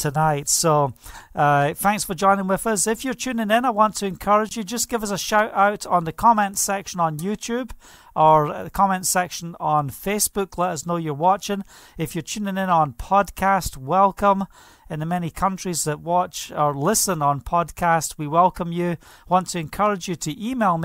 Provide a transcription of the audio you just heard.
tonight. So uh, thanks for joining with us. If you're tuning in, I want to encourage you just give us a shout out on the comment section on YouTube or the comment section on Facebook. Let us know you're watching. If you're tuning in on podcast, welcome in the many countries that watch or listen on podcast. We welcome you. Want to encourage you to email